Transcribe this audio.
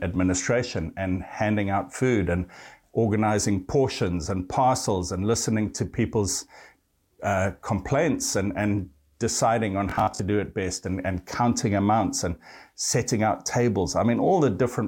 administration and handing out food and organizing portions and parcels and listening to people's uh, complaints and, and deciding on how to do it best and, and counting amounts and setting out tables. I mean, all the different